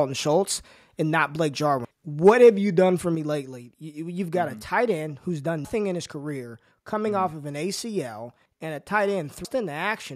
Schultz and not Blake Jarwin what have you done for me lately? You, have got mm-hmm. a tight end who's done nothing in his career, coming mm-hmm. off of an ACL, and a tight end thrust into action